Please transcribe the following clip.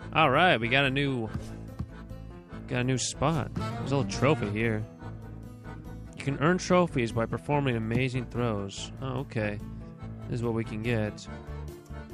All right, we got a new... Got a new spot. There's a little trophy here can earn trophies by performing amazing throws. Oh, okay. This is what we can get.